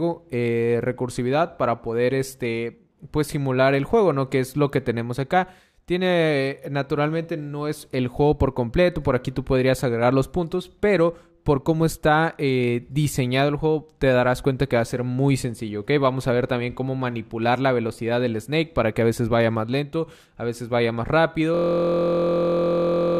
eh, recursividad para poder este, pues, simular el juego, ¿no? Que es lo que tenemos acá. Tiene, naturalmente no es el juego por completo, por aquí tú podrías agregar los puntos, pero por cómo está eh, diseñado el juego, te darás cuenta que va a ser muy sencillo, ¿ok? Vamos a ver también cómo manipular la velocidad del Snake para que a veces vaya más lento, a veces vaya más rápido.